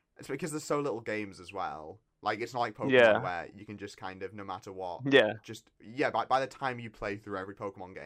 it's because there's so little games as well. Like it's not like Pokemon yeah. where you can just kind of no matter what. Yeah. Just yeah. By by the time you play through every Pokemon